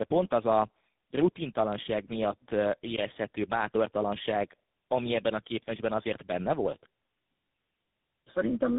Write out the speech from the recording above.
pont az a rutintalanság miatt érezhető bátortalanság, ami ebben a két meccsben azért benne volt? Szerintem